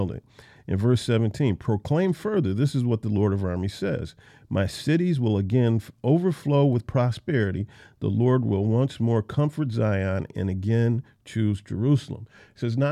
it. In verse 17, proclaim further, this is what the Lord of armies says My cities will again overflow with prosperity. The Lord will once more comfort Zion and again choose Jerusalem. It says, not